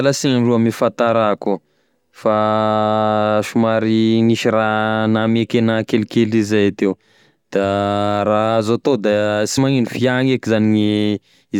signy rô ame fahatarako fa somary nisy raha nahameky agnah kelikely zay teo, raha azo atao da sy magnino f'iaho reky zany gn'izagnony